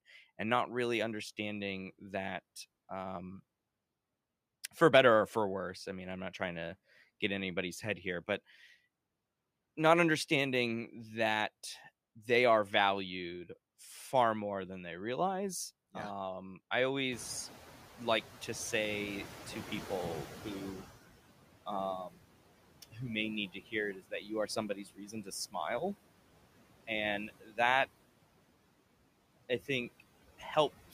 and not really understanding that um, for better or for worse. I mean, I'm not trying to get anybody's head here, but not understanding that they are valued far more than they realize. Yeah. Um, I always like to say to people who um who may need to hear it is that you are somebody's reason to smile and that i think helps